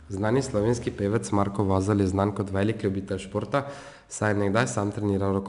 Znani slovenski pevec Marko Vozelj je znan kot velik ljubitelj športa, saj je nekdaj sam treniral